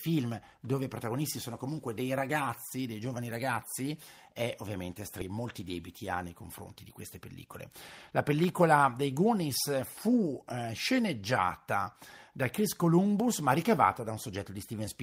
film dove i protagonisti sono comunque dei ragazzi, dei giovani ragazzi, è ovviamente Stranger che molti debiti ha nei confronti di queste pellicole. La pellicola dei Goonies fu eh, sceneggiata da Chris Columbus ma ricavata da un soggetto di Steven